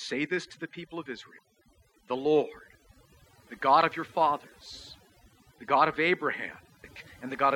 "Say this to the people of Israel: The Lord, the God of your fathers, the God of Abraham, Isaac, and the God